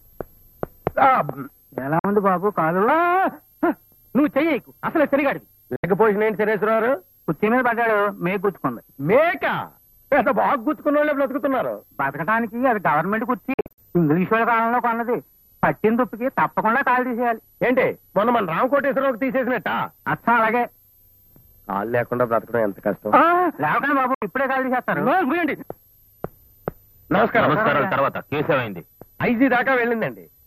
ఎలా ఉంది బాబు కాదు నువ్వు చెయ్యకు అసలు తిరిగాడివి లేకపోయిన ఏంటి సురేశ్వరరావు కుర్చీ మీద పడ్డాడు మే గుచ్చుకుంది మేక పెద్ద బాగా గుచ్చుకున్న వాళ్ళే బ్రతుకుతున్నారు బతకడానికి అది గవర్నమెంట్ కుర్చీ ఇంగ్లీష్ వాళ్ళ కాలంలో కొన్నది పట్టిన దుప్పికి తప్పకుండా కాలు తీసేయాలి ఏంటి మొన్న మన రామకోటేశ్వరరావుకి తీసేసినట్ట అచ్చా అలాగే కాల్ లేకుండా బ్రతకడం ఎంత కష్టం లేకపోతే బాబు ఇప్పుడే కాల్ చేస్తారు నమస్కారం నమస్కారం తర్వాత కేసు ఏమైంది ఐజీ దాకా వెళ్ళిందండి